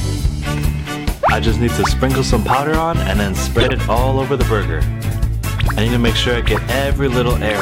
I just need to sprinkle some powder on and then spread it all over the burger. I need to make sure I get every little